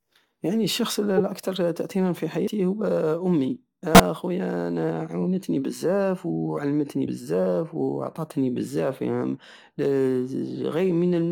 يعني الشخص الاكتر تاتيرا في حياتي هو امي اه خويا انا عاونتني بزاف وعلمتني بزاف واعطاتني بزاف غير- من